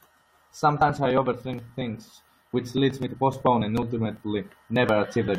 Sometimes I overthink things which leads me to postpone and ultimately never achieve the